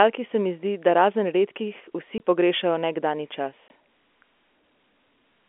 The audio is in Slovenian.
gledalki se mi zdi, da razen redkih vsi pogrešajo nekdanji čas?